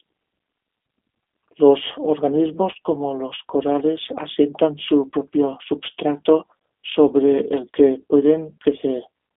Los organismos como los corales asientan su propio substrato sobre el que pueden crecer.